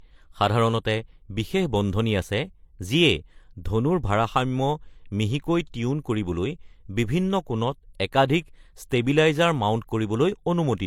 সাধাৰণতে বিশেষ বন্ধনি আছে যিয়ে ধনুৰ ভাৰসাম্য মিহিকৈ টিউন কৰিবলৈ বিভিন্ন কোণত একাধিক ষ্টেবিলাইজাৰ মাউণ্ট কৰিবলৈ অনুমতি